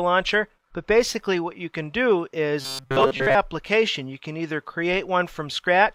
launcher. But basically, what you can do is build your application. You can either create one from scratch